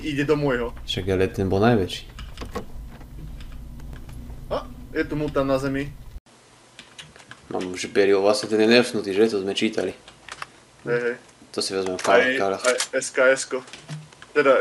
ide do môjho. Však ale ten bol najväčší. A, je tu mutant na zemi. Mám už beril, vlastne ten je nerfnutý, že? To sme čítali. Hej, hej. To si vezmem v kárach. Aj, aj SKS-ko. Teda